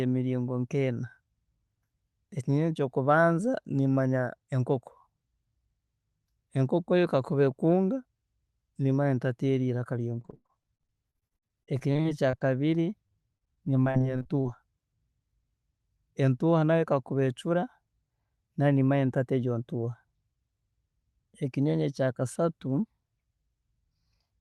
ebyemiringo nk'eena, ekinyonyi ekyokubanza nimanya enkoko, enkoko yo kakuba ekunga nimanya nti hati iraka eri ry'enkoko, ekinyonyi ekyakabiri nimanya entuuha, entuuha nayo kakuba ecura nayo nimanya nti hati egyo ntuuha, ekinyonyi ekya kasatu